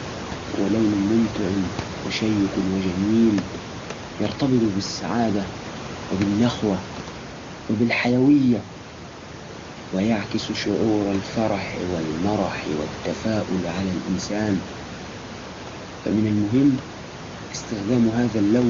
يعبر عن الطاقة والحيوية ويعطي أحساس بالتفاؤل يتبادل إلى ذهني فصل الخريف وألوانه الدافئه مثل أوراق الشجر كمان مرتبط بالمشروبات الفاكهية مثل العطائر والكوكتيلات اللي تطفي طابع منعش في الثقافة يمكن يكون اللون